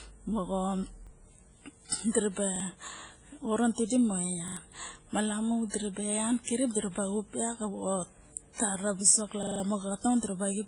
mo xoron tidi moxo eyan malamu diraba eyan kirip xup yak moxo tara visok lagamo xataun kip